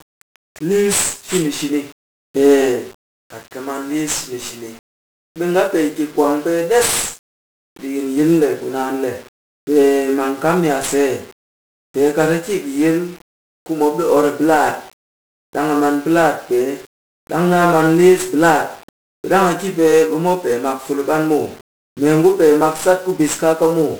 liis shini shini. Pee ka man liis shini shini, ɓe nga pee ki kwangpee ɗess ɗikin yil nde ku naan le. Pee mang kam ni a see, pee kat a ki kɨ yil ku mop ɗi or a bɨlaat, ɗang a man bɨlaat pee, ɗang naa man liis bɨlaat, ɓe ɗang a ki pee, ɓe mop pee mak fulup an muw. Mengu pee mak sat kubis kaaka muw.